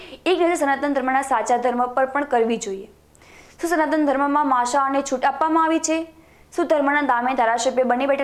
એક રીતે સનાતન ધર્મના સાચા ધર્મ પર પણ કરવી જોઈએ શું સનાતન ધર્મમાં માશાઓને છૂટ આપવામાં આવી છે શું ધર્મના દામે ધારાસભ્ય બની